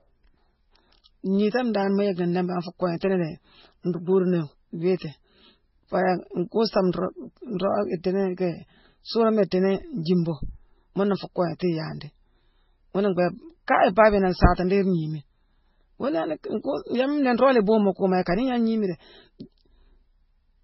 iwaa-ngnitama dan mu yick ni nnéé mbangh nfuu koognéétini nii nruu dhoodunuwu wiiti, nféé yaa nkuusame nruu-nroog-idiini yicki, suurooma idiini njiimbo, muna nfuu koognééti iyanghdi. Ghuna mbhééké-kayebabiyone an saaté ndii igniimi. Wuune han-k-ku-yéme nnéé nroog la ibuumi kuunangh. Maa ikane ignaa gniimi déé.